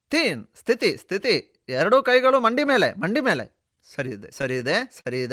ತೀನ್ ಸ್ಥಿತಿ ಸ್ಥಿತಿ ಎರಡು ಕೈಗಳು ಮಂಡಿ ಮೇಲೆ ಮಂಡಿ ಮೇಲೆ ಸರಿ ಇದೆ ಸರಿ ಇದೆ ಸರಿ